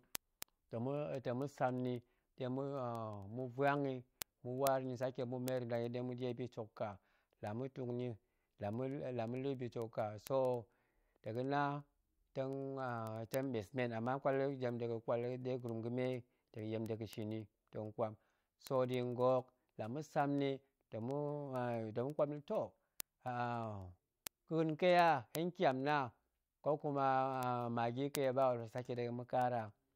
ta̱ ma̱sam ni ta̱ ma̱ vuang yi ma̱ waar ni, sake ma̱ merni dang yit ma̱ɗie bitok ka, la matung ni, la ma̱ la̱ bitok ka so ta̱ ga̱na tong ɓes men ama muop la zem dega̱ kwal wei gurum ga̱me ta̱ ga̱ɗiem de shin yi tong kwam, so nɗa̱a̱n ga̱hok la ma̱sam ni ta̱ ma̱ kwal ma̱yi tok ƙa̱a̱n ke a hen kyam na ko kumu magi ke ba ho, ɗe ma̱ sake de ma̱ kara